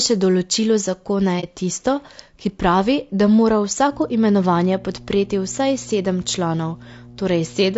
določilo zakona je tisto, ki pravi, da mora vsako imenovanje podpreti vsaj sedem članov, torej sedem